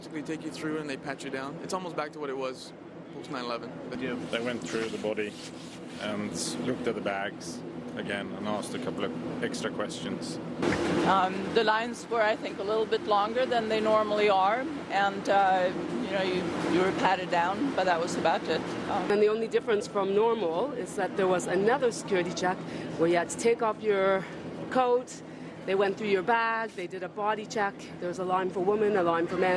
basically take you through and they pat you down. It's almost back to what it was post 9/11. Yeah, they went through the body and looked at the bags again and asked a couple of extra questions. Um, the lines were, I think, a little bit longer than they normally are, and uh, you know, you, you were patted down, but that was about it. Um. And the only difference from normal is that there was another security check where you had to take off your coat, they went through your bag, they did a body check, there was a line for women, a line for men.